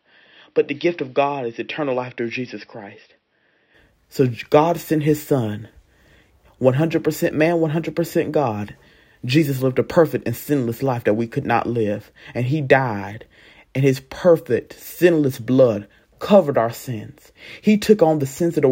but the gift of God is eternal life through Jesus Christ. So God sent his son, 100% man, 100% God. Jesus lived a perfect and sinless life that we could not live, and he died, and his perfect, sinless blood covered our sins. He took on the sins of the